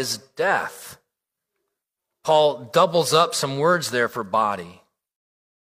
his death. Paul doubles up some words there for body.